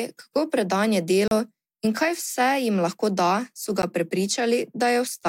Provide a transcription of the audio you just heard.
kako predan je delu in kaj vse jim lahko da, so ga prepričali, da je ostal.